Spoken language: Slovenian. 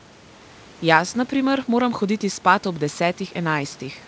Jaz, na primer, moram hoditi spat ob desetih, enajstih.